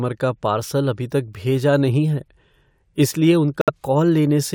का पार्सल अभी तक भेजा नहीं है इसलिए उनका कॉल लेने